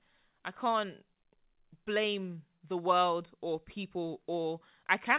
I can't blame the world or people or I can